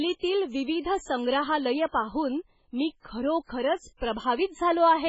दिल्लीतील विविध संग्रहालयं पाहून मी खरोखरच प्रभावित झालो